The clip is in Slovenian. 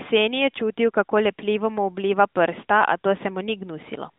Arsenij je čutil, kako lepljivo mu obliva prsta, a to se mu ni gnusilo.